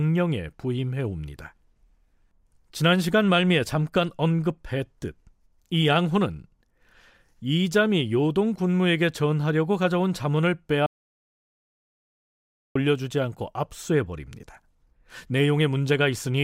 광령에 부임해 옵니다. 지난 시간 말미에 잠깐 언급했듯 이 양호는 이잠이 요동 군무에게 전하려고 가져온 자문을 빼앗아서 돌려주지 않고 압수해 버립니다. 내용에 문제가 있으니